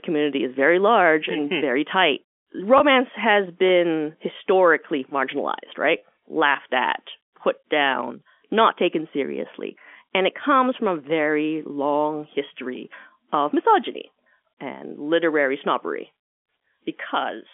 community is very large and mm-hmm. very tight. Romance has been historically marginalized, right? Laughed at, put down, not taken seriously, and it comes from a very long history of misogyny and literary snobbery, because